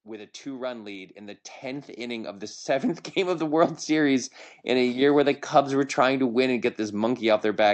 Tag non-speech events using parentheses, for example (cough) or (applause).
with a two run lead in the 10th inning of the (laughs) seventh game of the World Series in a year where the Cubs were trying to win and get this monkey off their back.